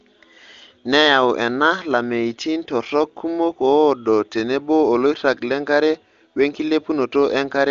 Neyau ena lameitin torok kumok oodo tenebo oliragg lenkare wenkilepunoto enkare